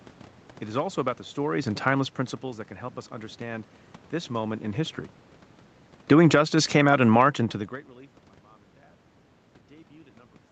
It is also about the stories and timeless principles that can help us understand this moment in history. Doing Justice came out in March, and to the great relief of my mom and dad, it debuted at number